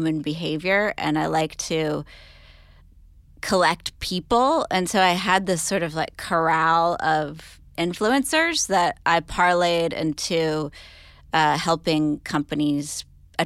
behavior and I like to collect people and so I had this sort of like corral of influencers that I parlayed into uh, helping companies